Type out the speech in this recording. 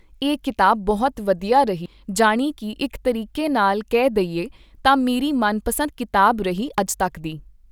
ਇਹ ਕਿਤਾਬ ਬਹੁਤ ਵਧੀਆ ਰਹੀ ਜਾਣੀ ਕੀ ਇੱਕ ਤਰੀਕੇ ਨਾਲ਼ ਕਹਿ ਦਈਏ ਤਾਂ ਮੇਰੀ ਮਨਪਸੰਦ ਕਿਤਾਬ ਰਹੀ ਅੱਜ ਤੱਕ ਦੀ